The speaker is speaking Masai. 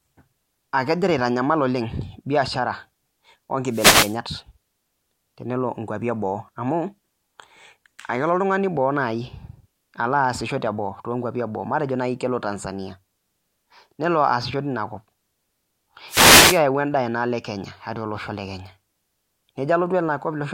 aa kegira aitanyamal oleng biashara oo nkibelekenyat tenelo nkwapii eboo amu kelo naaji oltung'ani boo alo asisho too nkwapii eboo matejo kelo najii Tanzania nelo asisho teina kop nitoki ayawu endaa olosho lang lee kenya nejo alotu olosho